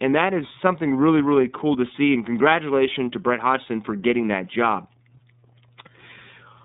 And that is something really, really cool to see. And congratulations to Brett Hodgson for getting that job.